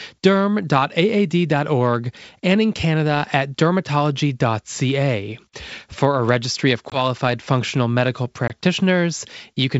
mind-a-derm.aad.org and in Canada at dermatology.ca. For a registry of qualified functional medical practitioners, you can